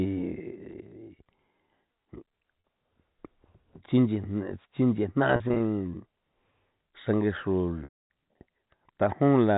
chinche chin che jnaase xrangexrun thajun la